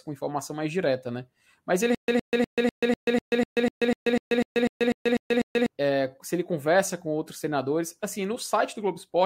com informação mais direta, né? Mas ele é, se ele conversa com outros treinadores. Assim, no site do Globo Esporte